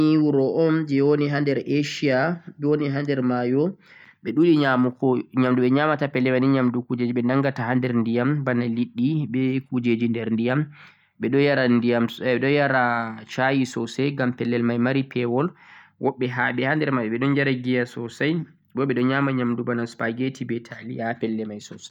ni wuro un je woni ha nder Asia ɗo woni ha nder mayo ɓe ɓuri nyamugo nyamdu ɓe ɓuri nyamugo ni ha pelle mai ni nyamdu ɓe nangata ha nder ndiyam bana liɗɗi, be kujeji nder ndiyam, ɓe ɗon yara ndiyam, ɓe ɗon yara shayi sosai ngam pellel mai mari pewol, woɓɓe ha'ɓ ha nder maɓɓe ni ɓe ɗo yara giya sosai, bo ɓe ɗon nyama nyamdu bana supperggetti be taliya ha pelle mai sosai..